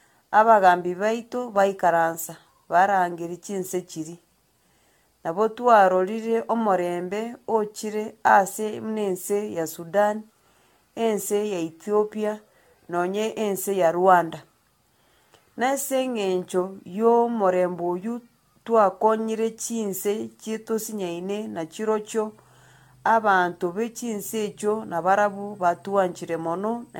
Abangambi baito baikaransa barangeri chinse chiria, nabo twarorire omorembe ochire ase muna ense ya sudan, ense ya ethiopia nonye ense ya rwanda. Na ase eng'encho ya omorembe oywo twakonyire chinse chitosinyaine nachirochio abanto ba chinse echio nabarabwo batwanchire mono na